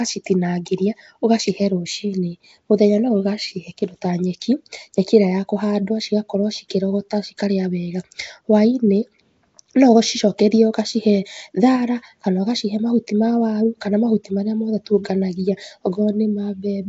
ũgacitinangĩrĩa ũgacihe rũcinĩ, mũthenya no ũgacihe kĩndũ ta nyeki, nyeki ĩrĩa ya kũhandwo cigakorwo cikĩrogota cikarĩa wega. Hwa-inĩ no ucicokerie ũgacihe thara kana ũgacihe mahuti ma waru kana mahuti marĩa mũgũtukanagia, okorwo nĩ ma mbembe